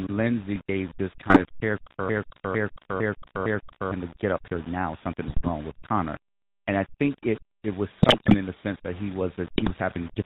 Lindsay gave this kind of hair curling him to get up here now. Something is wrong with Connor, and I think it it was something in the sense that he was a, uh, he was having